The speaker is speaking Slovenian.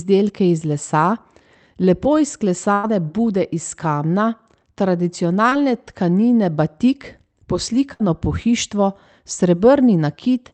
izdelke iz lesa, lepo izklesane Bude iz kamna, tradicionalne tkanine batik, poslikano pohištvo, srebrni nakit